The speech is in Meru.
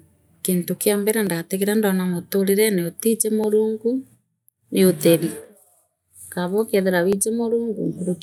gintu kiambere ndatigere ndona muturirone utiiji murungu nutheri kaabo ukethira wiji murungu nkuruki